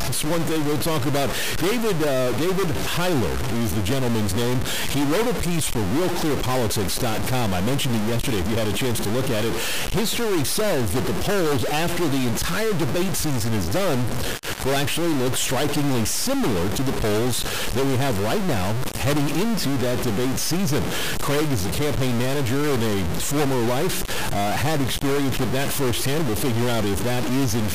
It's one thing we'll talk about. David uh, David Byler is the gentleman's name. He wrote a piece for RealClearPolitics.com. I mentioned it yesterday. If you had a chance to look at it, history says that the polls after the entire debate season is done will actually look strikingly similar to the polls that we have right now heading into that debate season. Craig is the campaign manager in a former life uh, had experience with that firsthand. We'll figure out if that is, in